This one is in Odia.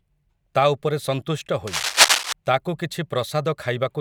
ତା' ଉପରେ ସନ୍ତୁଷ୍ଟ ହୋଇ, ତାକୁ କିଛି ପ୍ରସାଦ ଖାଇବାକୁ